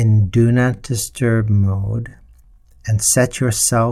in do not disturb mode, and set yourself